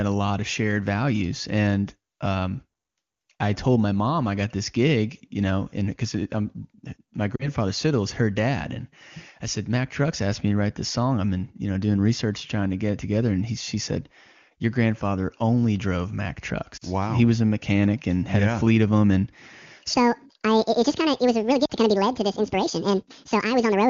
a lot of shared values. And um, I told my mom I got this gig, you know, and because um, my grandfather Siddle is her dad, and I said Mack Trucks asked me to write this song. I'm in, you know, doing research trying to get it together, and he she said, your grandfather only drove Mack trucks. Wow, he was a mechanic and had yeah. a fleet of them, and so I it, it just kind of it was a real gift to kind of be led to this inspiration, and so I was on the road